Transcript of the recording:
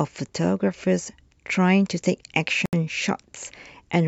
of photographers trying to take action shots and